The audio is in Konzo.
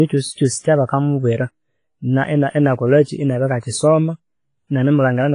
kyosokyosi ekya bakamubwira ina inabyakaklolaki, akakisoma inianimulangira